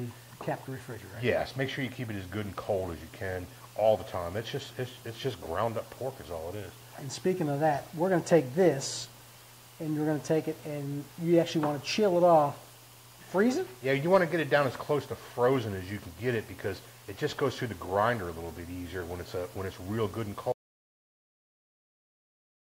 Yes, make sure you keep it as good and cold as you can all the time. It's just it's, it's just ground up pork is all it is. And speaking of that, we're going to take this, and you're going to take it, and you actually want to chill it off, freeze it. Yeah, you want to get it down as close to frozen as you can get it because it just goes through the grinder a little bit easier when it's a, when it's real good and cold.